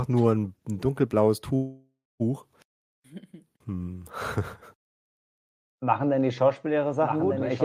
nur ein, ein dunkelblaues Tuch. Hm. Machen denn die Schauspieler ihre Sachen gut? Hm. Ich erinnere mich, ihr habt euch